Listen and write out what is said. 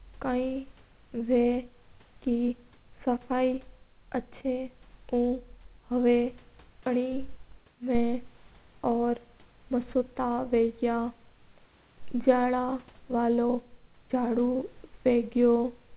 के हा ही सफाई अच्छी तरीका उ हवा हा। जला वाला जादू हेगा